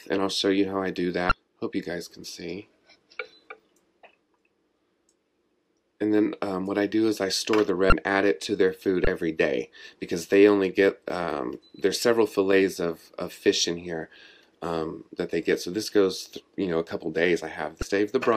and I'll show you how I do that. Hope you guys can see. And then um, what I do is I store the rest can add it to their food every day because they only get, um, there's several fillets of, of fish in here um, that they get. So this goes, you know, a couple days I have save the